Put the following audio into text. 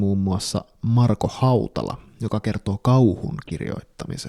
muun muassa Marko Hautala, joka kertoo kauhun kirjoittamisesta.